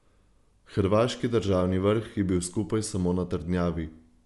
Hrvaški državni vrh je bil skupaj samo na trdnjavi.